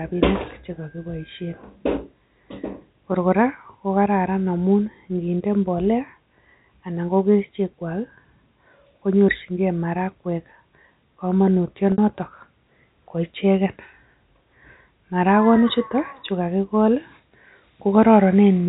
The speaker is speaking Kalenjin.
rapinik chekokibiisien. Kor kora, kogararan amun ng'inde mbolea anan ko kerchek kwak, konyorchinkei marakwek, komonutyonotok. Koicheget. Maragonichuto chu kagikol ii, kokororonen